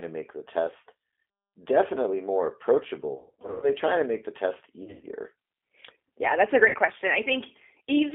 to make the test definitely more approachable, but are they trying to make the test easier? Yeah, that's a great question. I think Easier